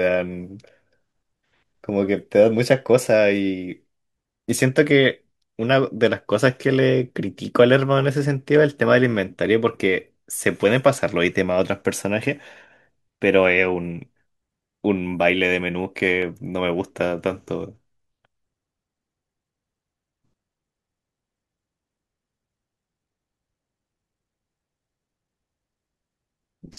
dan, como que te dan muchas cosas y Y siento que una de las cosas que le critico al hermano en ese sentido es el tema del inventario, porque se pueden pasar los ítems a otros personajes, pero es un, un baile de menús que no me gusta tanto.